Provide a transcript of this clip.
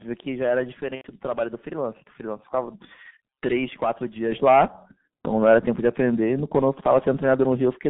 que já era diferente do trabalho do freelancer, que o freelancer ficava três, quatro dias lá, então não era tempo de aprender. no- Quando eu estava sendo treinado no Rio, eu fiquei